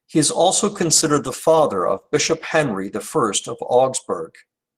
He is also considered the father of Bishop Henry the First of Augsburg.